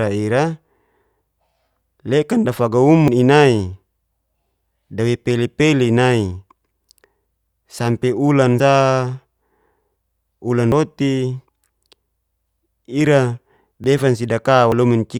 ira lekan dafagaumun'i nai dawei peli-peli nai sampe ulan sa, ulan roti ira befan'a sidaka walomin